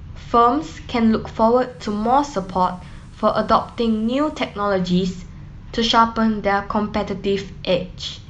firms can look forward to more support for adopting new technologies to sharpen their competitive edge